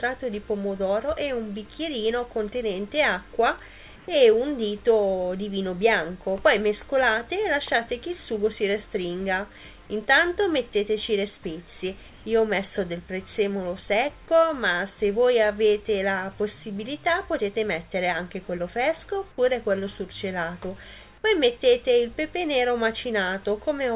di pomodoro e un bicchierino contenente acqua e un dito di vino bianco. Poi mescolate e lasciate che il sugo si restringa. Intanto metteteci le spezie. Io ho messo del prezzemolo secco, ma se voi avete la possibilità potete mettere anche quello fresco oppure quello surcelato. Poi mettete il pepe nero macinato come ho